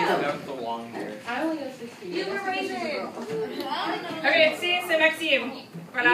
Mexican with the long hair. I only have 60. You were raisin. Okay, see, it's the Mexican. Voilà.